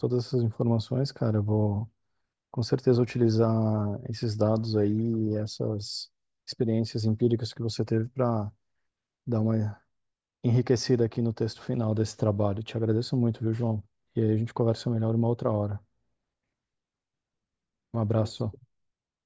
todas essas informações, cara. Eu vou com certeza utilizar esses dados aí, essas experiências empíricas que você teve para dar uma enriquecida aqui no texto final desse trabalho. Te agradeço muito, viu, João? E aí a gente conversa melhor uma outra hora. Um abraço.